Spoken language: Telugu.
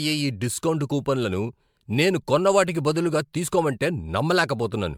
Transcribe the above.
అయ్యే ఈ డిస్కౌంట్ కూపన్లను నేను కొన్న వాటికి బదులుగా తీస్కోవంటే నమ్మలేకపోతున్నాను.